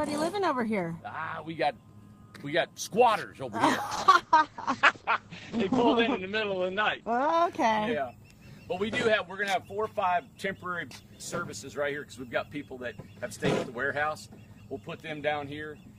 living over here. Ah, we got we got squatters over here. they pulled in in the middle of the night. Okay. Yeah. But we do have, we're going to have four or five temporary services right here because we've got people that have stayed at the warehouse. We'll put them down here.